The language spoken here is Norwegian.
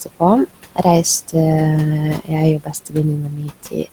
etterpå reiste jeg og bestevenninna mi til